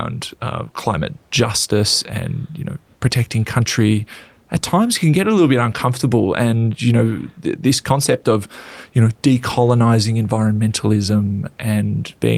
around uh, climate justice and you know protecting country at times can get a little bit uncomfortable. And, you know, th- this concept of, you know, decolonizing environmentalism and